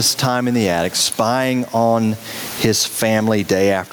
this time in the attic, spying on his family day after